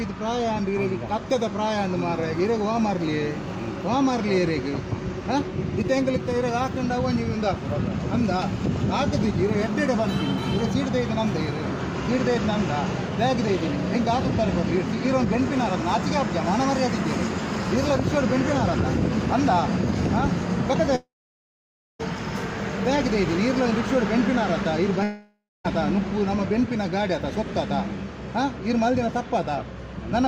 ಇದು ಪ್ರಾಯ ಅಂಡ್ ಇರಿಗೆ ಕತ್ತದ ಪ್ರಾಯ ಅಂಡ್ ಮಾರ ಇರಿಗೆ ಓಮಾರ್ಲಿ ಓಮಾರ್ಲಿ ಇರಿಗೆ ಹಾಂ ಇತ್ತೆಂಗ್ಲಿಕ್ಕೆ ಇರೋ ಹಾಕೊಂಡು ಅವನ್ ನೀವು ಇಂದ ಅಂದ ಹಾಕದಿಕ್ಕೆ ಇರೋ ಎಡ್ಡೆಡೆ ಬಂದು ಇರೋ ಸೀಡ್ದೆ ಇದು ನಮ್ದು ಇರೋ ನೀಡದೇ ಇದ್ದ ನಂದ ಬ್ಯಾಗಿದೆ ಇದ್ದೀನಿ ಹೆಂಗೆ ಆದರೂ ಬರ್ಬೋದು ಇರೋ ಬೆಂಪಿನಾರಲ್ಲ ನಾಚಿಗೆ ಹಬ್ಬ ಮಾನ ಮರ್ಯಾದಿದ್ದೇನೆ ಇರಲ್ಲ ರಿಕ್ಷೋಡು ಬೆಂಪಿನಾರಲ್ಲ ಅಂದ ಹಾಂ ಬಕದಾಗಿ ಇದ್ದೀನಿ ಇರ್ಲ ರಿಕ್ಷೋಡು ಬೆಂಪಿನಾರತ್ತ ಇರು ನುಪ್ಪು ನಮ್ಮ ಬೆಂಪಿನ ಗಾಡಿ ಆತ ಸೊತ್ತಾತ ಹಾಂ ಇರು ಮಲ್ದಿನ ತಪ್ಪಾತ ನನ್ನ